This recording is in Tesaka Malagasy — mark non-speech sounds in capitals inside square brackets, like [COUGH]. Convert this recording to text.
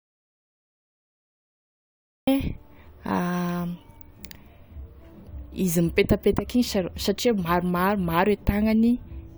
e [HESITATION] izy mipetapetaky igny sha rô satria maromaro maro e tagnany,